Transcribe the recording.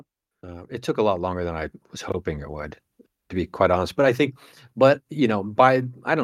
Uh, it took a lot longer than I was hoping it would, to be quite honest. But I think, but you know, by I don't